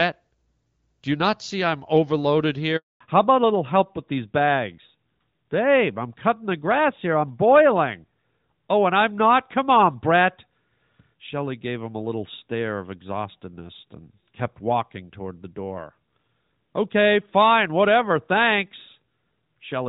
Brett, do you not see I'm overloaded here? How about a little help with these bags? Babe, I'm cutting the grass here. I'm boiling. Oh, and I'm not? Come on, Brett. Shelley gave him a little stare of exhaustedness and kept walking toward the door. Okay, fine, whatever, thanks. Shelley